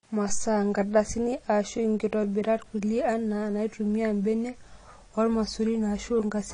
Masaa:nkardasini aashu nkitobiray kulie anaa naitumiya mbenek oolmaisurin aashu enkaseti